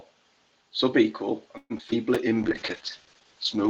subequal and feebly imbricate, smooth